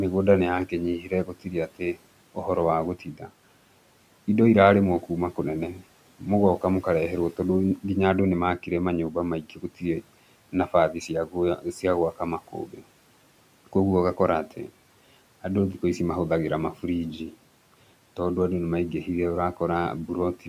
mĩgũnda nĩyakĩnyihire, gũtirĩ atĩ ũhoro wa gũtita. Indo irarĩmwo kũma kũnene, mũgoka mũkareherwo tondũ nginya andũ nĩmakire manyũmba maingĩ gũtirĩ nabathi cia gwa cia gwaka makũmbĩ. Kũogũo ũgakora atĩ andũ thikũ ici mahũthĩraga mabũrinji, tondũ andũ nĩmaingĩhire ũrakora mbũroti